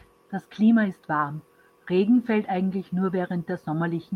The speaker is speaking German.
Das Klima ist warm; regen fällt eigentlich nur während der sommerlichen